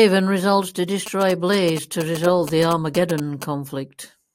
Taven resolves to destroy Blaze to resolve the Armageddon conflict.